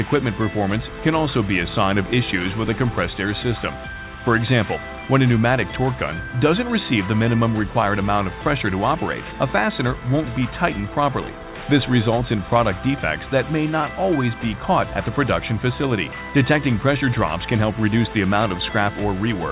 equipment performance can also be a sign of issues with a compressed air system. For example, when a pneumatic torque gun doesn't receive the minimum required amount of pressure to operate, a fastener won't be tightened properly, this results in product defects that may not always be caught at the production facility. Detecting pressure drops can help reduce the amount of scrap or rework.